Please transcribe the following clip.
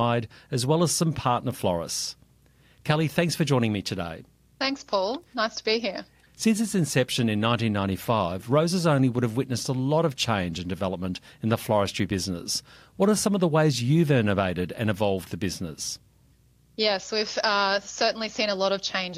as well as some partner florists. Kelly, thanks for joining me today. Thanks, Paul. Nice to be here. Since its inception in 1995, Roses Only would have witnessed a lot of change and development in the floristry business. What are some of the ways you've innovated and evolved the business? Yes, we've uh, certainly seen a lot of changes